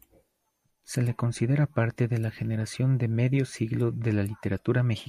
Se le considera parte de la generación de medio siglo de la literatura